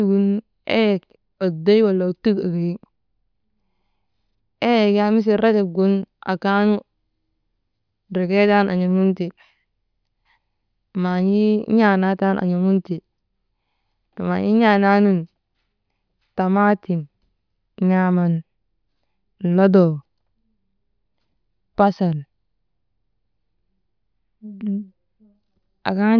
suugin eyek oddoy wala ottuk ekeyi, eyek yak misil rajob gin akaanu drekee taanu an̰amun te, man̰ii n̰aanaa tan an̰amunte, maan̰ii n̰anaanun tamaatim n̰aaman lodoo, basal akan